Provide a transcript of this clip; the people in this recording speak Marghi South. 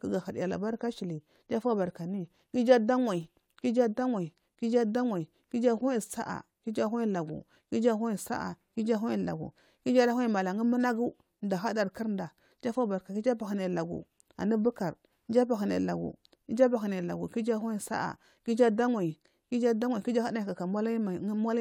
ga huriya la barku asuli uju afuba kabarka anuyi ku uju adawayi ku u ju adawayi ku uju ahuyi saa ku uju ahuyi laju ku ujuwo ahuyi saa ku uju ahuyi lagu ka uju ara huyi mala un munagu kuda ahadar kurda ku uju abakunsi lagu anu bukar ku uju abaku nai lagu kuju ahuyi saa ku u ju adawayi ku uju adawayi ku uju ahadari kaka maliyiiun